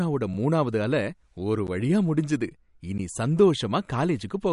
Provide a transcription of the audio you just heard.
மூணாவது அல ஒரு வழியா முடிஞ்சது, இனி சந்தோஷமா காலேஜூக்கு